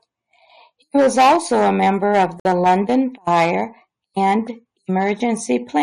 He was also a member of the London Fire and Emergency